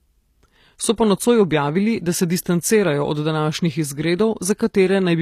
So pa nocoj objavili, da se distancirajo od današnjih izgredov, za katere naj